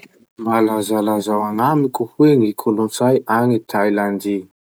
Mba lazalazao agnamiko hoe ny kolotsay agny Tailandy?